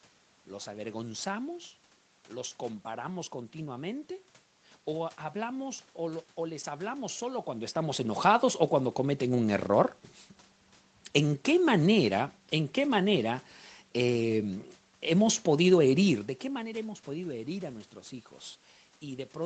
¿Los avergonzamos? ¿Los comparamos continuamente? ¿O hablamos o, les hablamos solo cuando estamos enojados o cuando cometen un error? ¿En qué manera, en qué manera em, hemos podido herir, de qué manera hemos podido herir a nuestros hijos. Y de